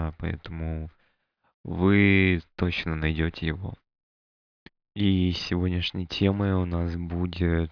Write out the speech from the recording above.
поэтому вы точно найдете его. И сегодняшней темой у нас будет